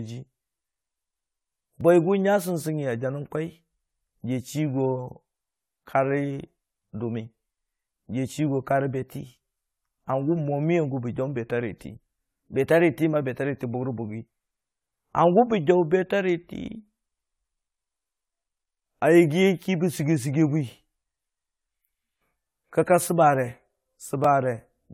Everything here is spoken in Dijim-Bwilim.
jii. Bwaigʊ nya sɨngsɨngngi a janən kwai, jiya chii go ka rə dʊmmi, jiya chii go ka rə beti, bəng kə mwami a gʊ bə jaʊ beta riiti, beta riiti ma beta riiti bʊgrəbuggi, hangʊ bə jaʊ beta riitiye,-- a yəggi ki bə səgge- səgge bwi kə ka səbare, səbəre,